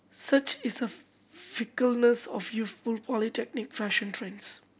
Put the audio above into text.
such is a fickleness of youthful polytechnic fashion trends